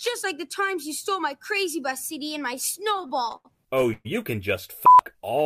just like the times you stole my Crazy Bus CD and my snowball. Oh, you can just fuck